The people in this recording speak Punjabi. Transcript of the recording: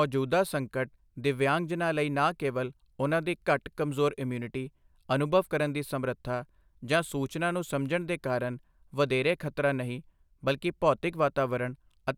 ਮੌਜੂਦਾ ਸੰਕਟ ਦਿਵਯਾਂਗਜਨਾਂ ਲਈ ਨਾ ਕੇਵਲ ਉਨ੍ਹਾਂ ਦੀ ਘੱਟ ਕਮਜ਼ੋਰ ਇਮਿਊਨਿਟੀ, ਅਨੁਭਵ ਕਰਨ ਦੀ ਸਮਰੱਥਾ ਜਾਂ ਸੂਚਨਾ ਨੂੰ ਸਮਝਣ ਦੇ ਕਾਰਨ ਵਧੇਰੇ ਖ਼ਤਰਾ ਨਹੀਂ ਬਲਕਿ ਭੌਤਿਕ ਵਾਤਾਵਰਨ ਅਤੇ